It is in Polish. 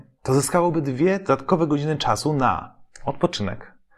to zyskałoby dwie dodatkowe godziny czasu na odpoczynek,